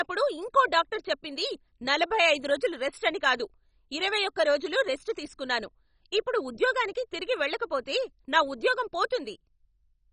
ఇంకో డాక్టర్ చెప్పింది నలభై ఐదు రోజులు రెస్ట్ అని కాదు. ఇరవై ఒక్క రోజులు రెస్ట్ తీసుకున్నాను, ఇప్పుడు ఉద్యోగానికి తిరిగి వెళ్లకపోతే నా ఉద్యోగం పోతుంది.